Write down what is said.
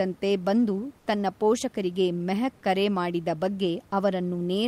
ಬಂದು ತನ್ನ ಪೋಷಕರಿಗೆ ಮೆಹಕ್ ಕರೆ ಮಾಡಿದ ಬಗ್ಗೆ ಅವರನ್ನು